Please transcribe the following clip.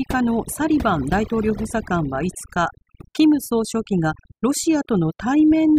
リカのサリバン大統領補佐官は5日、キム総書記がロシアとの対面